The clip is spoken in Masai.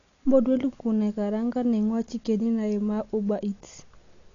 mpotu elukungu naikaraanga naing'uaa chiken inn aimaa ubereats